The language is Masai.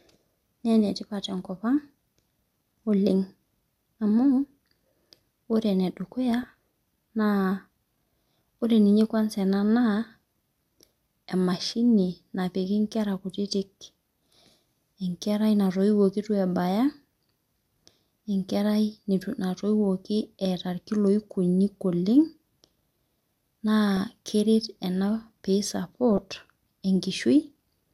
na enetipat tenkop aang oleng amu ore enedukuya na ore kwanza ena na emashini napiki nkera kutitik enkerai natoiwoki itu ebaya, enkerai natoiwuoki eeta nkiloi kutik oleng na keret ena enkishui